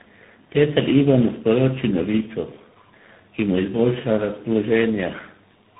Peter Ivanu sporoči novico, ki mu izboljša razpoloženje.